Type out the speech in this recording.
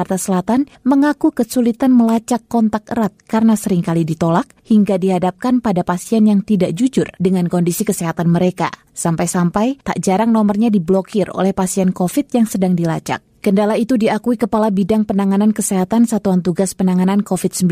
Selatan, mengaku kesulitan melacak kontak erat karena seringkali ditolak hingga dihadapkan pada pasien yang tidak jujur dengan kondisi kesehatan mereka. Sampai-sampai tak jarang nomornya diblokir oleh pasien COVID yang sedang dilacak. Kendala itu diakui Kepala Bidang Penanganan Kesehatan Satuan Tugas Penanganan COVID-19